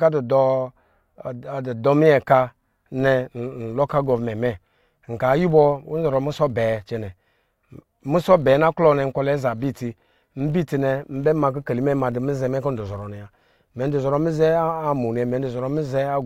kɔ adu minyɛ ka nɛ nlokal governemnt mɛ nka yuwɔ nzɔrɔ musɔ abɛ, musɔ abɛɛ na klɔ nɛ nkpɛlɛ za bɛ itsi nbɛ itsi na kɔ nbɛ ma kik mɛ nbɛ ma kikeli mɛ ma da misɛ mɛ mɛ du zɔrɔ mize amo aglo mɛ du zɔrɔ mizɛ